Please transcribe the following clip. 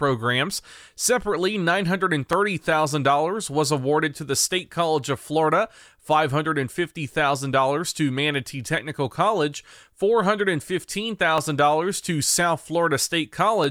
programs. Separately, $930,000 was awarded to the State College of Florida, $550,000 to Manatee Technical College $415,000 to South Florida State College